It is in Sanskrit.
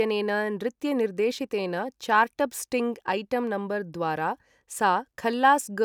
इत्यनेन नृत्यनिर्देशितेन चार्ट्ब स्टिङ्ग् ऐटम् नम्बर् द्वारा सा 'खल्लास्